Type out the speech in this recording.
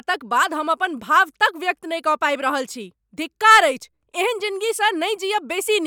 बाद हम अपन भाव तक व्यक्त नहि कऽ पाबि रहल छी। धिक्कार अछि, एहन जिनगीसँ नहि जीयब बेसी